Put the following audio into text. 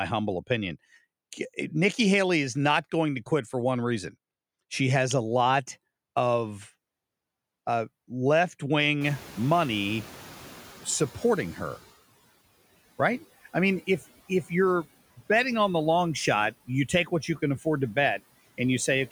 humble opinion. Nikki Haley is not going to quit for one reason. She has a lot of uh, left wing money supporting her. Right? I mean, if if you're betting on the long shot, you take what you can afford to bet, and you say, okay,